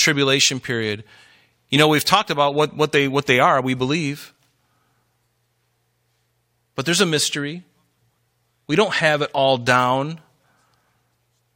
tribulation period? You know, we've talked about what, what, they, what they are, we believe. But there's a mystery. We don't have it all down.